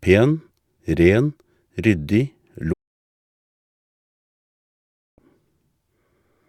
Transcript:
pen, ren, ryddig,